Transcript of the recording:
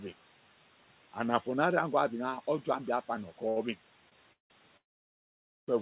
obing and afone areh agor abingha ojor mbi afarnor kor obing kpe